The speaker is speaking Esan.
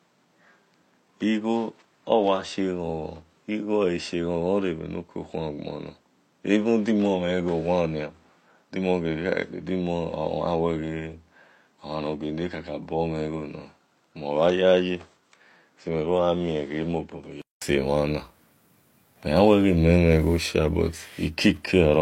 igho ogha shie ghon-ghon igho oleshie ghon ghon re bhe nu kokhuan gbon na dimo aweghe omhan nor bhe kakabor mheghor nor mel bha yayi simobho yan mie ghe mobo yo se mhana mel mha wel ghe mel mhe gho shal but ikike oro